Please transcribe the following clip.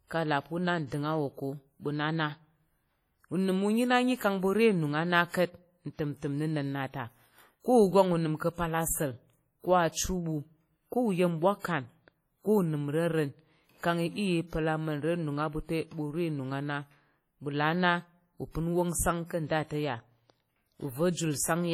ka̱ là pa̱ una ndangga wo ko ɓu na na unəm uyi na ya kang ɓu re nəm a na ka̱t ntəm ntəm na̱nne na ta ko ugwai unəm ka̱pal asa̱l ko achi ɓu ko yen bwakan ko unəm reram kang i iya ipal ama̱n nre nnung a ɓu te bu rəning ana ɓu la ana upon wang sang kang dato ya uva̱ tul sang